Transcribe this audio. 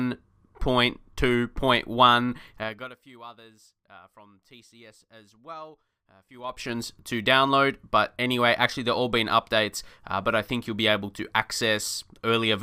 point 2.1. Uh, got a few others uh, from TCS as well. A few options to download, but anyway, actually, they're all been updates. Uh, but I think you'll be able to access earlier